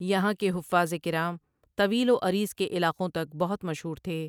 یہاں کے حفاظ کرام طویل و عریض کے علاقوں تک بہت مشہور تھے ۔